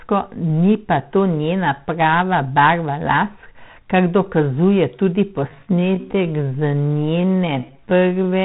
ni pa to njena prava barva las, kar dokazuje tudi posnetek z njene prve